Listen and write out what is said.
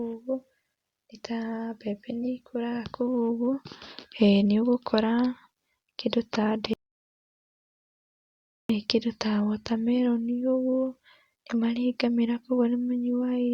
ũguo nĩ ta mbembe nĩ ikũraga kũũ ũguo nĩũgũkora kĩndũ ta ndengũ kĩndũ ta watermelon ũguo nĩmarĩ ngamĩra kwa ũguo níĩanyuaga